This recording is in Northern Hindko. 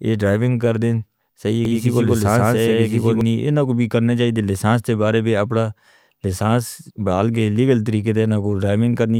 یہ ڈرائیونگ کر دیں۔ صحیح کسی کو لسانس ہے، کسی کو نہیں۔ اینوں کو بھی کرنا چاہیے تھے لسانس تے بارے بھی اپنا لسانس برال کے لیگل طریقے دے اینوں کو ڈرائیونگ کرنی